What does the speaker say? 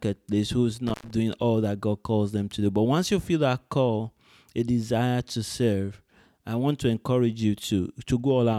marketplace who's doing all that God calls them to do. But once you feel that call, a desire to serve, I want to encourage you to to go all